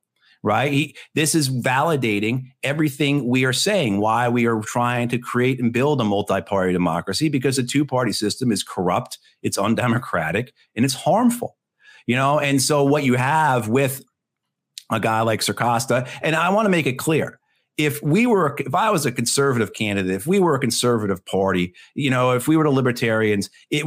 right? He, this is validating everything we are saying, why we are trying to create and build a multi party democracy, because the two party system is corrupt, it's undemocratic, and it's harmful you know? And so what you have with a guy like Circosta, and I want to make it clear, if we were if i was a conservative candidate if we were a conservative party you know if we were the libertarians it